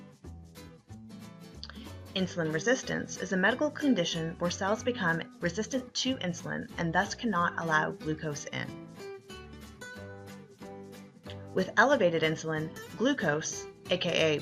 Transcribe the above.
Insulin resistance is a medical condition where cells become resistant to insulin and thus cannot allow glucose in. With elevated insulin, glucose, aka